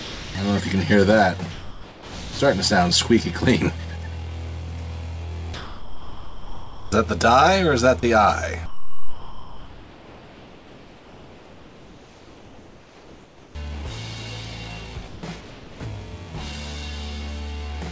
I don't know if you can hear that. starting to sound squeaky clean. that the die or is that the eye?